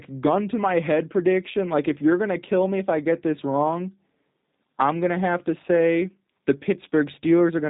like gun to my head prediction, like if you're going to kill me if I get this wrong, I'm going to have to say the Pittsburgh Steelers are going